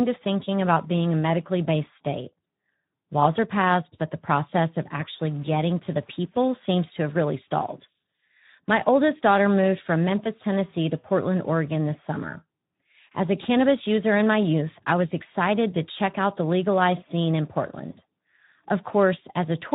of thinking about being a medically based state. Laws are passed, but the process of actually getting to the people seems to have really stalled. My oldest daughter moved from Memphis, Tennessee to Portland, Oregon this summer. As a cannabis user in my youth, I was excited to check out the legalized scene in Portland. Of course, as a